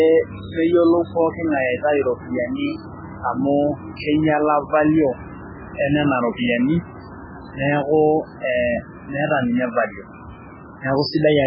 meyiolou pooki ng'ae aitayu iropiyiani, amu kengiala value enema ropiyiani neeku ee meeta ninye value neeku sidai